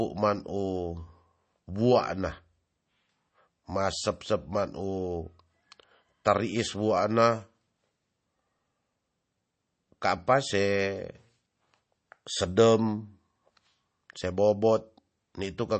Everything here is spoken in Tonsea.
man o ma buana ma sep sep man u teriis wuana kapa se sedem sebobot nitu